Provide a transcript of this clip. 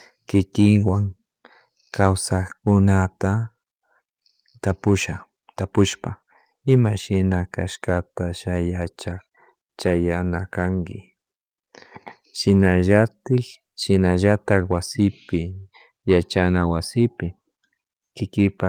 kikiwan kawsak kunata tapusha tapushpa ima shina kashkata shayacha chayanakanki shinayatik shinallatak wasipi, yachana wasipi, kikipay